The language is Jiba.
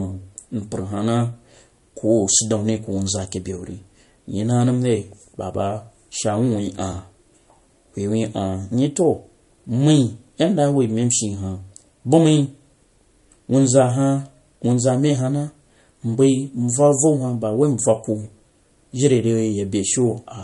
mpar hah na ku si dau shaa wuu wuh ah ku wuh ah nyeh, to nmag yeh da da wuh bai nshe hah bu bai wun zaa hah wuri zaa mai a hah na nbai vang avw ba wuh nvag ku jiri a yeh rig yak bbeshu hah